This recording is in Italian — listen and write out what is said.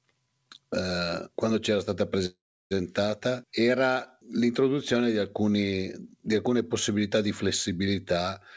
uh, quando c'era stata presentata era l'introduzione di, alcuni, di alcune possibilità di flessibilità